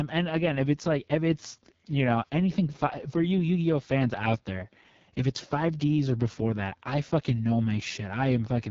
And again, if it's like, if it's, you know, anything fi- for you Yu Gi Oh fans out there, if it's 5Ds or before that, I fucking know my shit. I am fucking,